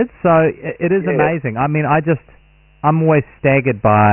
So it, it is yeah. amazing. I mean, I just I'm always staggered by.